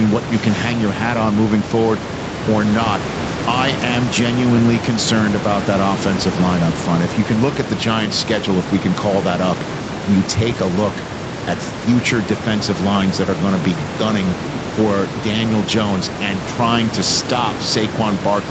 what you can hang your hat on moving forward or not. I am genuinely concerned about that offensive line up front. If you can look at the Giants' schedule, if we can call that up, and you take a look at future defensive lines that are going to be gunning for Daniel Jones and trying to stop Saquon Barkley